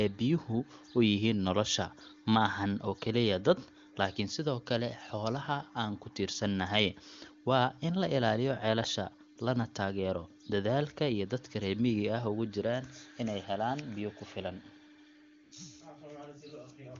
ee biyuhu u yihiin nolosha ma ahan oo keliya dad, laakiin sidoo kale xoolaha aan ku tiirsannahay. Waa in la ilaaliyo ceelasha, lana taageero dadaalka ay dadka reer miyiga ahi ugu jiraan inay helaan biyo ku filan.